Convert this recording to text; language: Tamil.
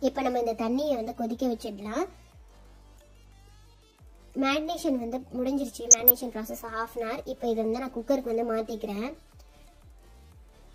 இப்போ நம்ம இந்த தண்ணியை வந்து கொதிக்க வச்சிடலாம் மேரினேஷன் வந்து முடிஞ்சிருச்சு marination process half an hour இப்போ இதை வந்து நான் குக்கருக்கு வந்து மாற்றிக்கிறேன்